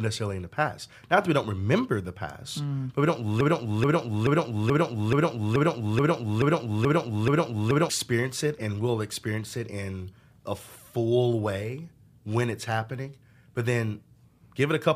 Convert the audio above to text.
necessarily in the past. Not that we don't remember the past, mm. but we don't experience it, and we'll experience it in a full way when it's happening. But then, give it a